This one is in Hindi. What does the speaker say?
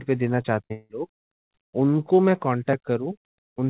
पे देना चाहते हैं लोग उनको मैं कांटेक्ट करूँ